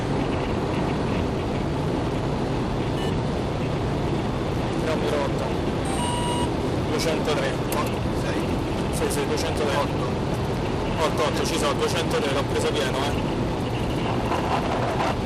203 8 6 6 6 203 8 8 8 ci sono 203 l'ho preso pieno eh